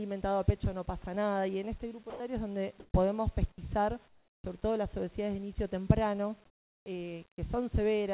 alimentado a pecho no pasa nada. Y en este grupo etario es donde podemos pesquisar sobre todo las obesidades de inicio temprano, eh, que son severas